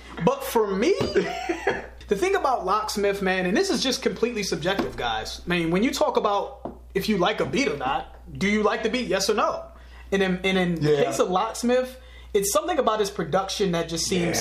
But for me, the thing about Locksmith, man, and this is just completely subjective, guys. I mean, when you talk about if you like a beat or not, do you like the beat? Yes or no? And in, and in yeah. the case of Locksmith, it's something about his production that just seems yeah.